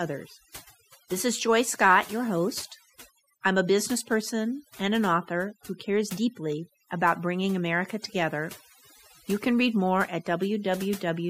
others. This is Joy Scott, your host. I'm a business person and an author who cares deeply about bringing America together you can read more at